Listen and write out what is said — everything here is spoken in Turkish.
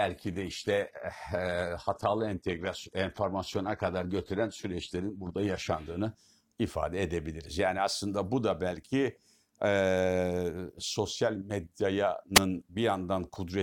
belki de işte e, hatalı entegrasyon enformasyona kadar götüren süreçlerin burada yaşandığını ifade edebiliriz. Yani aslında bu da belki e, sosyal medyanın bir yandan kudretini